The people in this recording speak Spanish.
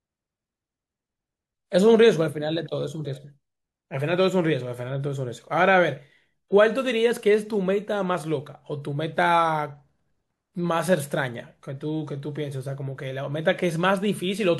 Es un riesgo, al final de todo es un riesgo. Al final de todo es un riesgo, al final de todo es un riesgo. Ahora, a ver, ¿cuál tú dirías que es tu meta más loca o tu meta más extraña que tú, que tú pienses? O sea, como que la meta que es más difícil o